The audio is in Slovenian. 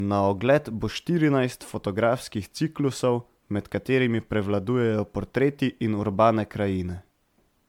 Na ogled bo štirinajst fotografskih ciklusov, med katerimi prevladujejo portreti in urbane krajine.